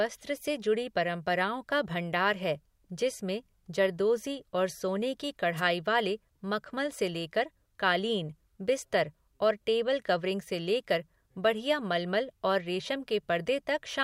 वस्त्र से जुड़ी परंपराओं का भंडार है, जिसमें जरदोज़ी और सोने की कढ़ाई वाले मखमल से लेकर कालीन, बिस्तर और टेबल कवरिंग से लेकर बढ़िया मलमल और रेशम के पर्दे तक